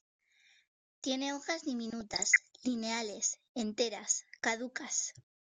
Tiene hojas diminutas, lineales, enteras, caducas.